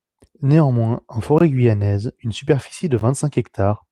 Néanmoins, en forêt guyanaise, une superficie de vingt-cinq hectares peut